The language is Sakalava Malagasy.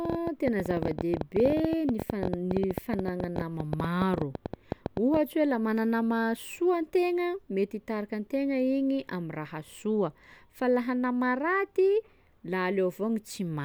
tena zava-dehibe ny fan- ny fagnana nama maro, ohatsy hoe laha mana nama soa an-tegna mety hitarika an-tegna igny amy raha soa, fa laha nama raty la aleo avao gn' tsy